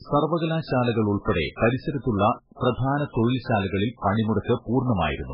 സർവ്വകലാശാലകളുൾപ്പെടെ പരിസരത്തുള്ള പ്രധാന തൊഴിൽശാലകളിൽ പണിമുടക്ക് പൂർണ്ണമായിരുന്നു